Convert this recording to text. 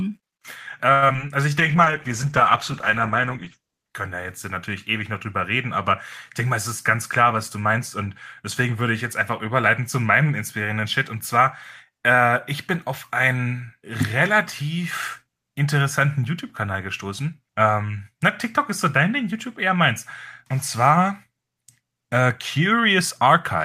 Ähm, also ich denke mal, wir sind da absolut einer Meinung. Ich können da jetzt natürlich ewig noch drüber reden, aber ich denke mal, es ist ganz klar, was du meinst und deswegen würde ich jetzt einfach überleiten zu meinem inspirierenden Shit und zwar, äh, ich bin auf einen relativ interessanten YouTube-Kanal gestoßen. Ähm, na, TikTok ist so dein Ding, YouTube eher meins. Und zwar äh, Curious Archive,